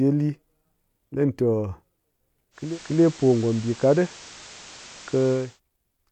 li, li tɔ kɨ lepo ngombikat ɗi kɨ